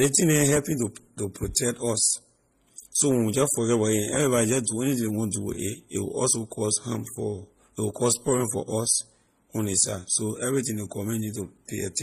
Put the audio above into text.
ley thing neh helping to protect us so when we just forget about it and everybody just do anything ley want do with it a will also cause harm for a will cause problem for us on ley side so everything ley government nee to pay